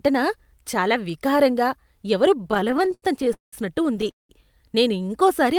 నటన చాలా వికారంగా, ఎవరో బలవంతం చేసినట్టు ఉంది, నేను ఇంకోసారి